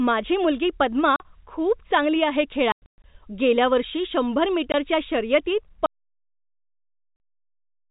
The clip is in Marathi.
माझी मुलगी पद्मा खूप चांगली आहे खेळात. गेल्या वर्षी शंभर मीटरच्या शर्यतीत